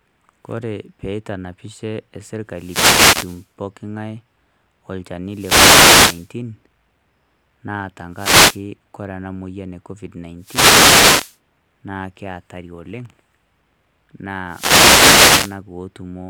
Kore pee eitanapishe sirikali peyie otum pooki ng'ai olchani le Covid-19, naa tang'araki kore ana moyian e Covid-19 naa keaatari oleng naa kore ltung'anak otumo